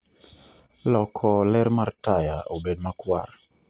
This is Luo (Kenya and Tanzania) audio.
loko ler mar taya obed makwar